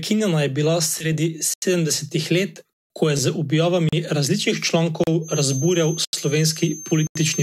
Prekinjena je bila sredi sedemdesetih let, ko je z objavami različnih člankov razburjal slovenski politični vrh.